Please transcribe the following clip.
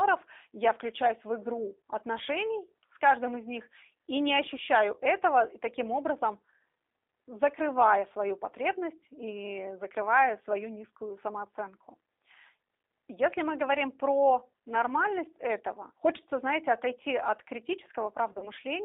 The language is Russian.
я включаюсь в игру отношений с каждым из них и не ощущаю этого, таким образом закрывая свою потребность и закрывая свою низкую самооценку. Если мы говорим про нормальность этого, хочется, знаете, отойти от критического, правда, мышления